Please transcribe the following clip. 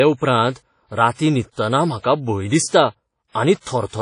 उपरांत रातीं न्हिदतना म्हाका भंय दिसता आनी थरथरो